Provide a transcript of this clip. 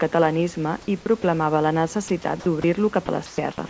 catalanisme i proclamava la necessitat d'obrir-lo cap a l'esquerra.